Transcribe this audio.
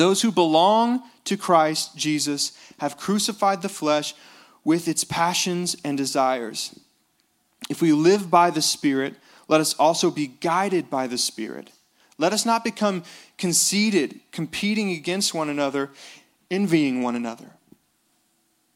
those who belong to Christ Jesus have crucified the flesh with its passions and desires. If we live by the Spirit, let us also be guided by the Spirit. Let us not become conceited, competing against one another, envying one another.